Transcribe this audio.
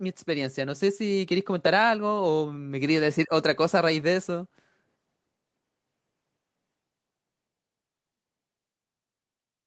mi experiencia. No sé si queréis comentar algo o me queréis decir otra cosa a raíz de eso.